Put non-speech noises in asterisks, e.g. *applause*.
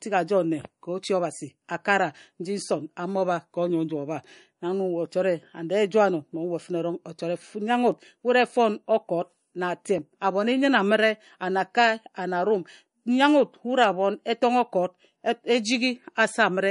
tik a joe nne ka Obhasi a kara nji nson a mo bha ka onyoe nju obha na nong we o chore. An *unintelligible* dee e joe ano nong we fǝne erong o chore. *unintelligible* nyanghe wut wut e fon okot na atem. Abhoni nnyen amǝre anakae anarum. Nyaghe *unintelligible* wut e tonghe okot, e jighi ase amǝre